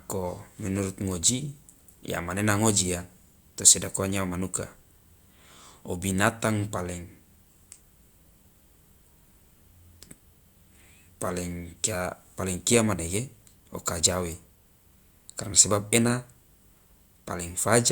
Nako menurut ngoji ya manena ngoji ya tosi odakuwa nyawa manuka obinatang paling paling kia paling kia manege o kajawe karna sebab ena paling faja